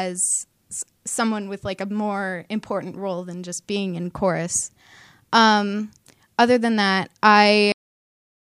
as s- someone with like a more important role than just being in chorus. Um, other than that, I in